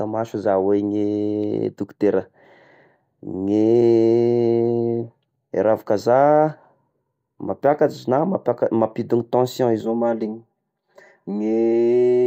maso iza hoy ny dokotera, ny ravi-kazahà mampiakatry na mampika- mampidigny tension izy omaly iny,